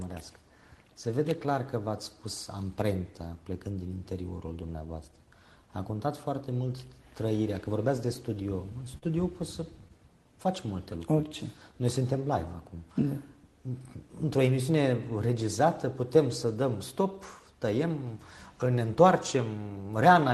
urmărească. Se vede clar că v-ați pus amprenta plecând din interiorul dumneavoastră. A contat foarte mult trăirea, că vorbeați de studio. În studio poți să faci multe lucruri. Orice. Noi suntem live acum. Da. Într-o emisiune regizată putem să dăm stop, tăiem, ne întoarcem,